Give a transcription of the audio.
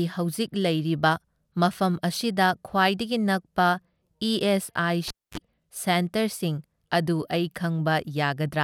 ꯍꯧꯖꯤꯛ ꯂꯩꯔꯤꯕ ꯃꯐꯝ ꯑꯁꯤꯗ ꯈ꯭ꯋꯥꯏꯗꯒꯤ ꯅꯛꯄ ꯏ ꯑꯦꯁ ꯑꯥꯏ ꯁꯦꯟꯇꯔꯁꯤꯡ ꯑꯗꯨ ꯑꯩ ꯈꯪꯕ ꯌꯥꯒꯗ꯭ꯔꯥ?